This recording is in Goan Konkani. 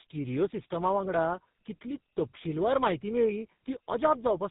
स्टीरियो सिस्टमा वांगडा कितली तपशीलवार म्हायती मेळ्ळी ती अजाप